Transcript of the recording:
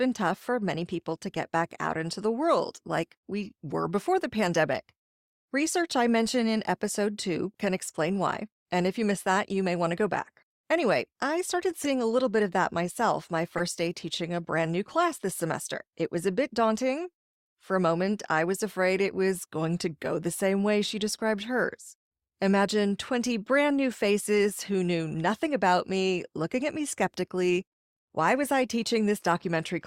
been tough for many people to get back out into the world like we were before the pandemic. Research I mention in episode two can explain why, and if you miss that, you may want to go back. Anyway, I started seeing a little bit of that myself my first day teaching a brand new class this semester. It was a bit daunting. For a moment, I was afraid it was going to go the same way she described hers. Imagine 20 brand new faces who knew nothing about me looking at me skeptically. Why was I teaching this documentary